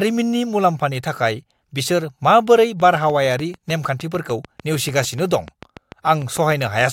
दारिमिननि मुलाम्फानि थाखाय बिसोर माबोरै बारहावायारि नेमखान्थिफोरखौ नेवसिगासिनो दं, आं सहायनो हायासै!